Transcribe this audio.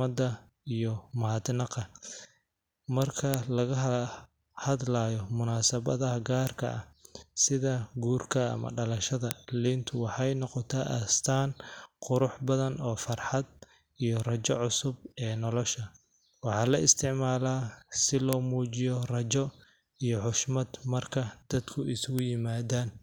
iyo mahadnaqa. Marka laga hadlayo munaasabadaha gaarka ah sida guurka ama dhalashada, liintu waxay noqotaa astaan qurux badan oo farxadda iyo rajada cusub ee nolosha. Waxaa la isticmaalaa si loo muujiyo rajo, iyo xushmad, marka dadku isugu yimaadaan.